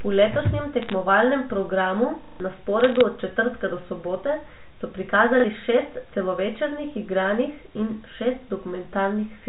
V letošnjem tekmovalnem programu, na sporedu od četrtka do sobote, so prikazali šest celovečernih igranih in šest dokumentarnih